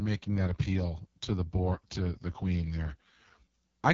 making that appeal to the Borg to the Queen there, I